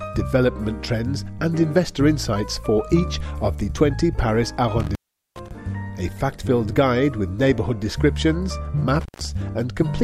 development trends, and investor insights for each of the 20 Paris arrondissements. A fact filled guide with neighbourhood descriptions, maps, and complete